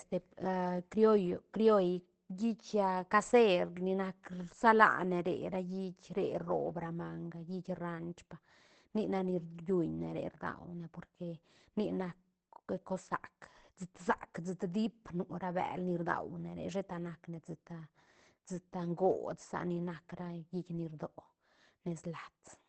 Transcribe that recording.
este crioll- crioll hiit caser ni nac rsalane re ra hiit re roob ramanga hiit ranch pa nic nac ni riunne re rdaune porque nic nac cos sac- sac siit diip nu ra bel ni raudne re sheta nac ne siit a siit a goods sa ni nac ra hiit ni rdoo nes lats.